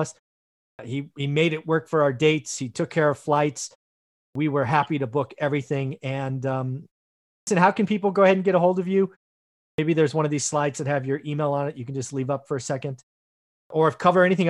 us he he made it work for our dates he took care of flights we were happy to book everything and um, addison how can people go ahead and get a hold of you maybe there's one of these slides that have your email on it you can just leave up for a second or if cover anything